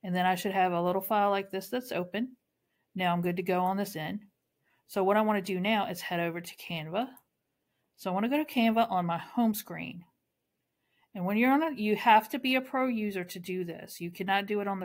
And then I should have a little file like this that's open. Now I'm good to go on this end. So what I want to do now is head over to Canva. So I want to go to Canva on my home screen. And when you're on it, you have to be a pro user to do this. You cannot do it on the